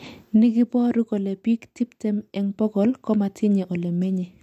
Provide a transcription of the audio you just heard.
Ni koboru kole biik tiptem eng bokol komatinye ole menye